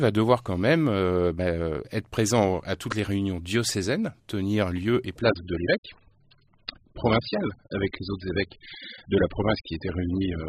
va devoir quand même euh, ben, être présent à toutes les réunions diocésaines, tenir lieu et place de l'évêque provincial avec les autres évêques de la province qui étaient réunis euh,